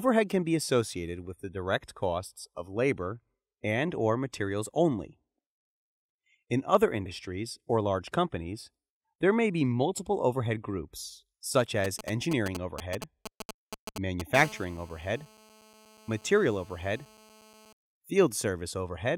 overhead can be associated with the direct costs of labor and or materials only. In other industries or large companies, there may be multiple overhead groups such as engineering overhead, manufacturing overhead, material overhead, field service overhead,